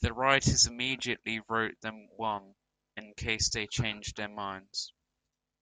The writers immediately wrote them one, in case they changed their minds.